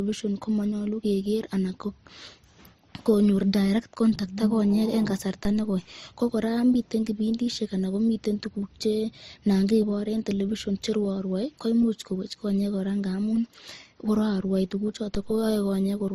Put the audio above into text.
television komanyalu keger , konyor direct contact ak konyeki eng kasarta nekoi ,ko koraa miten kipindishek che nangebor eng television che rwae koimuch kowech konyek koraa ngamun yae konyek